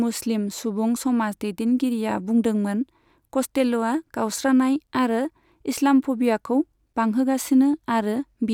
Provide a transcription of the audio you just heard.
मुस्लिम सुबुं समाज दैदेनगिरिया बुंदोंमोन कस्टेल'या गावस्रानाय आरो इस्लाम'फबियाखौ बांहोगासिनो आरो